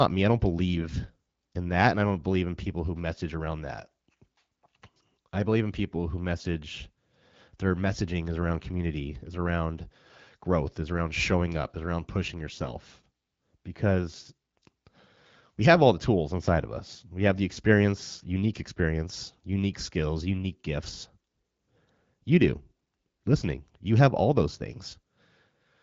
not me. I don't believe in that and I don't believe in people who message around that. I believe in people who message their messaging is around community, is around growth, is around showing up, is around pushing yourself. Because we have all the tools inside of us. We have the experience, unique experience, unique skills, unique gifts. You do. Listening. You have all those things.